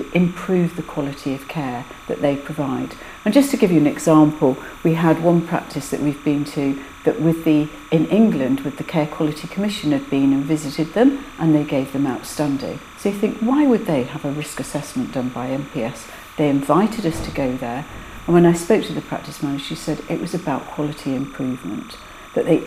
improve the quality of care that they provide. And just to give you an example, we had one practice that we've been to that with the in England with the Care Quality Commission had been and visited them and they gave them outstanding. So you think why would they have a risk assessment done by MPS? They invited us to go there and when I spoke to the practice manager she said it was about quality improvement that they